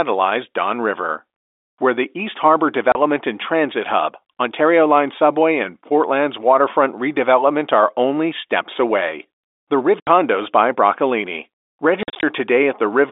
revitalized Don River, where the East Harbor Development and Transit Hub, Ontario Line Subway, and Portland's waterfront redevelopment are only steps away. The Riv Condos by Broccolini. Register today at